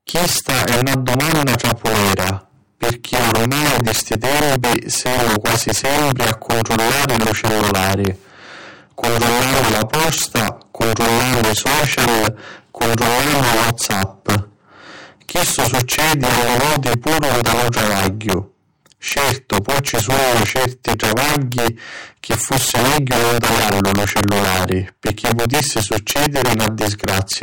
Chista è na dumanna trapulera, pirchi ormai di sti tempi semu quasi sempri a cuntrullari lu cellulari, cuntrullamo la posta, cuntrullamo i social. cuntrullamo whatsappi. Chistu succedi a li voti puru nta lu travagghiu. Certu poi ci sunnu puru certi travagghi chi fussi megghiu nun taliallu lu cellulari pirchi putissi succediri na disgrazia.